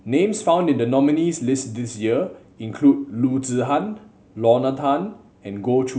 names found in the nominees' list this year include Loo Zihan Lorna Tan and Goh Choo